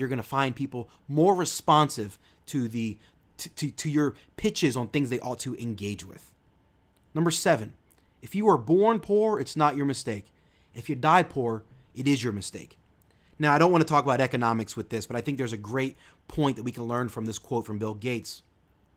you're going to find people more responsive to the to, to, to your pitches on things they ought to engage with. Number seven, if you are born poor, it's not your mistake. If you die poor, it is your mistake. Now, I don't want to talk about economics with this, but I think there's a great point that we can learn from this quote from Bill Gates.